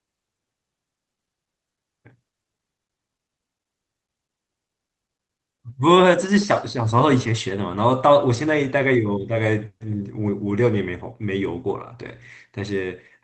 不过这是小小时候以前学的嘛，然后到我现在大概有大概嗯五五六年没滑没游过了，对，但是